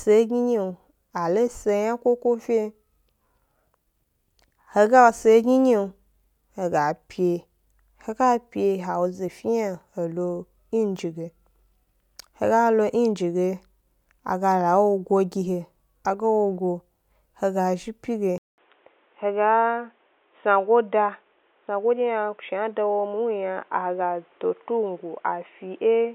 se e gninyio, a lo se yna koko 'fe, he ga se e gninyio, he ga pye, he ga pye ha wo ze fi yna, he lo inji ge, he ga lo inji ge, a ga lo wo go gi he aga wo go, he ga zhi 'pyi ge, he ga snago da, snago dye hna shna a da wo muhni yna, a ga to tungu a fi e